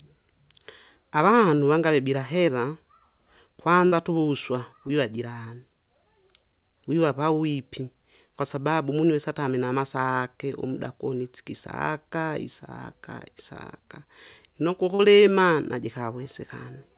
avanu vanagave bila hera, kwanza tuwuswa, wiwa jirani, wiwa pawipi kwasababu munwesa atami nama namasake umda koni itsikisaka isaka isaka. Inoku ukulima najikawesekana,